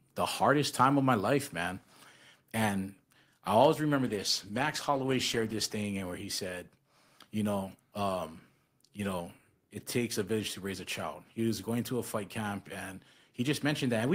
the hardest time of my life, man. And I always remember this. Max Holloway shared this thing and where he said, you know, um, you know, it takes a village to raise a child. He was going to a fight camp and he just mentioned that. And we